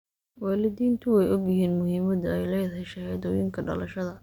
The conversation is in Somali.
Waalidiintu way ogyihiin muhiimadda ay leedahay shahaadooyinka dhalashada.